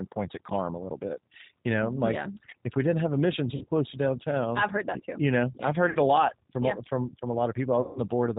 points at KARM a little bit you know mm, like yeah. if we didn't have a mission so close to downtown i've heard that too you know yeah. i've heard a lot from yeah. from from a lot of people i the board of the